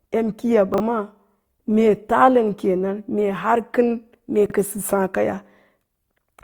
em kiiya ɓa maa mee taalən kenan mee har kən mee kəsə dáá kaya